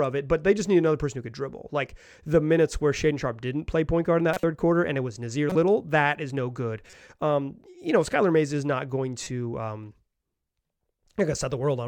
of it. But they just need another person who could dribble. Like the minutes where Shaedon Sharpe didn't play point guard in that third quarter and it was Nassir Little, that is no good. Um, you know, Skylar Mays is not going to. Um, not gonna set the world on